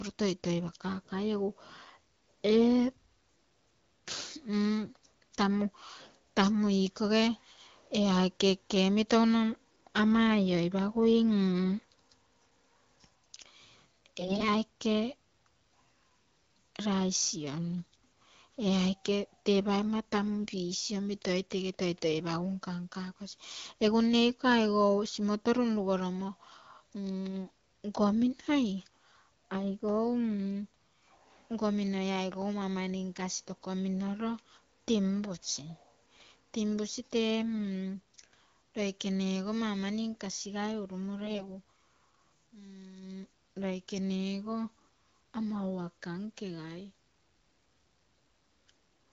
moriro toitoi pakakai egu ee tamu, tamu ikoge ee aike oke omi touno ama oioi pagui, ee aike rice omi, ee aike tee paigomma tamu fish omi toi tege toitoi pagu nka nka kosi, egu mne iko aigou simoto runrugoromo nko minoi aigou, nko minoi aigou mau mani nkasi took minoro tinbusi, tinbusi tee loikene ogo mau mani nkasigai urumoro egu loikene ogo ama waka nkegai.